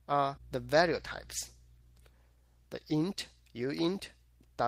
are the value types. The int, uint,